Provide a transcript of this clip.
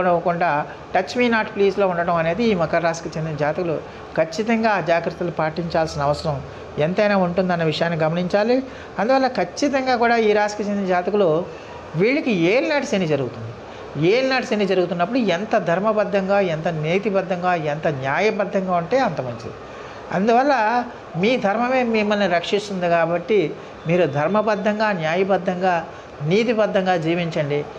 లోనవ్వకుండా touch me not ప్లీజ్లో ఉండడం అనేది ఈ మకర రాశికి చెందిన జాతకులు ఖచ్చితంగా ఆ జాగ్రత్తలు పాటించాల్సిన అవసరం ఎంతైనా ఉంటుందన్న విషయాన్ని గమనించాలి అందువల్ల ఖచ్చితంగా కూడా ఈ రాశికి చెందిన జాతకులు వీళ్ళకి నాటి శని జరుగుతుంది ఏలినాడు శని జరుగుతున్నప్పుడు ఎంత ధర్మబద్ధంగా ఎంత నీతిబద్ధంగా ఎంత న్యాయబద్ధంగా ఉంటే అంత మంచిది అందువల్ల మీ ధర్మమే మిమ్మల్ని రక్షిస్తుంది కాబట్టి మీరు ధర్మబద్ధంగా న్యాయబద్ధంగా నీతిబద్ధంగా జీవించండి